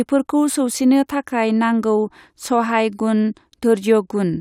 बेफोरखौ सौसिनो थाखाय नांगौ सहाय गुण धैर्यगुण.